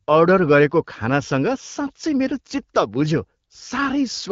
Order गरेको खानासँग साँच्चै मेरो चित्त बुझ्यो। साह्रै